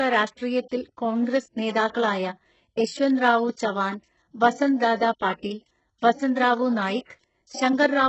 രാഷ്ട്രീയത്തിൽ കോൺഗ്രസ് നേതാക്കളായ യശ്വന്ത്റാവു ചവാൻ, വസന്ത്ദാദാ പാട്ടീൽ, വസന്ത്റാവു നായിക്, ശങ്കർറാവു